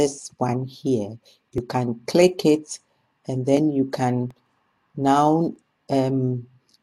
this one here. You can click it and then you can now um,